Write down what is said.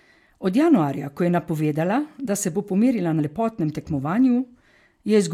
Od januarja, ko je napovedala, da se bo pomerila na lepotnem tekmovanju, je